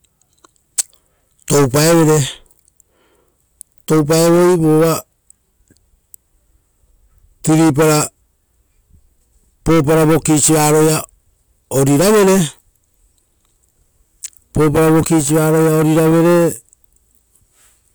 toupaevere, toupaevoi, voana vopena, ora voresurapa voki isi va roia oriravere, ra